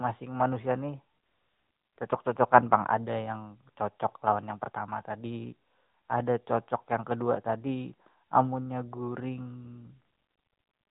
masing manusia nih cocok cocokan pang ada yang cocok lawan yang pertama tadi ada cocok yang kedua tadi amunnya guring